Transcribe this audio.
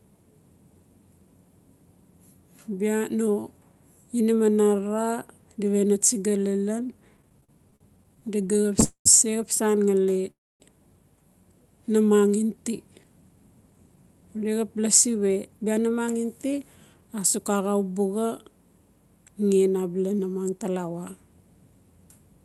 bia no inaman arara di we na tsiga lalan di xap se san ngali namang ngan ti, di xap lasi we bia namang ngan ti a suk axau buxa ngan a bla namang ngan talawa